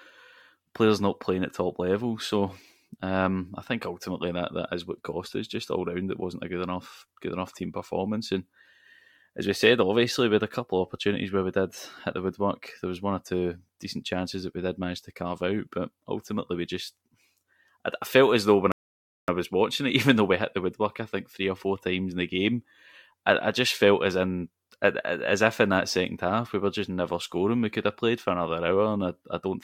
players not playing at top level. So um, I think ultimately that that is what cost us. Just all round, it wasn't a good enough good enough team performance. And as we said, obviously we had a couple of opportunities where we did hit the woodwork. There was one or two decent chances that we did manage to carve out, but ultimately we just. I felt as though when I was watching it, even though we hit the woodwork, I think three or four times in the game, I, I just felt as in as if in that second half we were just never scoring. We could have played for another hour, and I, I don't